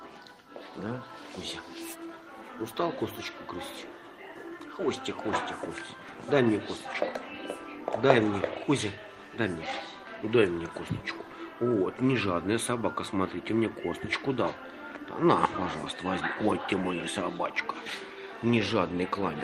Да, Кузя? Устал косточку грызть? Костя, Костя, Костя. Дай мне косточку. Дай мне, Кузя, дай мне. Дай мне косточку. Вот, не жадная собака, смотрите, мне косточку дал. На, пожалуйста, возьми. Вот ты моя собачка. Не жадный кламбер.